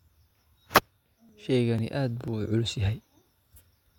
Shaygani aad buu u culus yahay